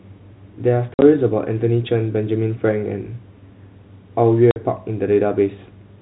there are stories about Anthony Chen Benjamin Frank and Au Yue Pak in the database